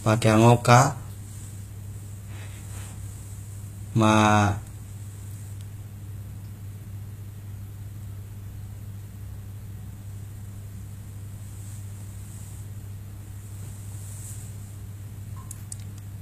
pakeang oka ma